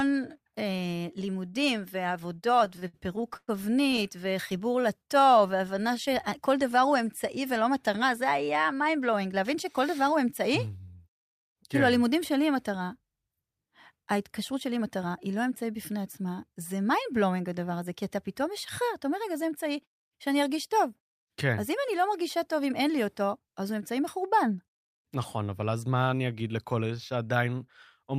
אה, לימודים ועבודות ופירוק אבנית וחיבור לטוב והבנה שכל דבר הוא אמצעי ולא מטרה, זה היה mind blowing, להבין שכל דבר הוא אמצעי? Mm-hmm. כאילו, כן. כאילו הלימודים שלי הם מטרה, ההתקשרות שלי היא מטרה, היא לא אמצעי בפני עצמה, זה mind blowing הדבר הזה, כי אתה פתאום משחרר, אתה אומר, רגע, זה אמצעי שאני ארגיש טוב. כן. אז אם אני לא מרגישה טוב, אם אין לי אותו, אז הוא אמצעי מחורבן. נכון, אבל אז מה אני אגיד לכל אלה שעדיין